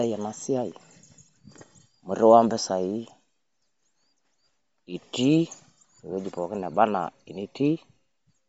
riiwa mpiisai itii ewueji pookin netaa nitii